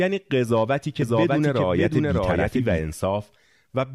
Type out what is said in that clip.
یعنی قضاوتی که بدون رعایت بیطرفی و انصاف و